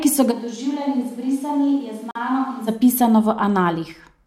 ki so ga doživljali izbrisani, je znano in zapisano v analih.